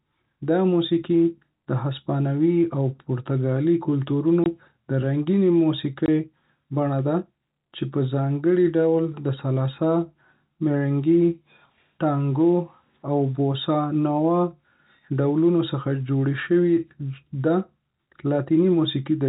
دا موسیقي د هسپانوي او پرتګالي کلتورونو د رنګین موسیقۍ بڼه ده، چې په ځانګړي ډول د سالسا، مرینګې، ټانګو، او بوسا نووا ډولونو څخه جوړه شوې ده. لاتیني موسیقي